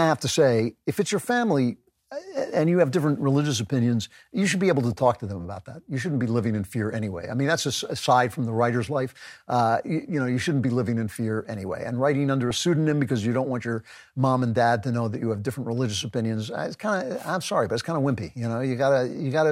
I have to say, if it's your family, and you have different religious opinions, you should be able to talk to them about that. You shouldn't be living in fear anyway. I mean, that's aside from the writer's life. Uh, you, you, know, you shouldn't be living in fear anyway. And writing under a pseudonym because you don't want your mom and dad to know that you have different religious opinions, uh, it's kind of, I'm sorry, but it's kind of wimpy. You know, you gotta, you gotta